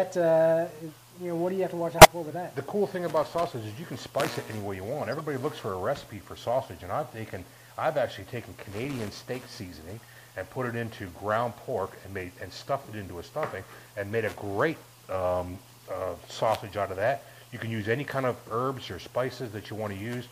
that uh, you know what do you have to watch out for with that? The cool thing about sausage is you can spice it any way you want. Everybody looks for a recipe for sausage, and I've taken I've actually taken Canadian steak seasoning and put it into ground pork and made and stuffed it into a stuffing and made a great um, uh, sausage out of that. You can use any kind of herbs or spices that you want to use.